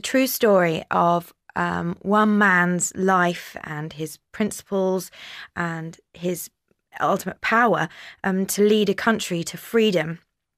true story of um, one man's life and his principles and his ultimate power um, to lead a country to freedom.